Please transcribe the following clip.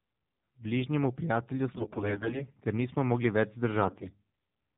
Bližnjemu prijatelju smo povedali, ker nismo mogli več zdržati.